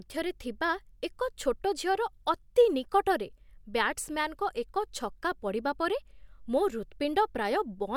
ମଧ୍ୟରେ ଥିବା ଏକ ଛୋଟ ଝିଅର ଅତି ନିକଟରେ ବ୍ୟା୍ଟ୍ସ୍‌ମ୍ୟାନ୍‌ସ୍‌ଙ୍କ ଏକ ଛକା ପଡ଼ିବା ପରେ ମୋ ହୃତ୍‌ପିଣ୍ଡ ପ୍ରାୟ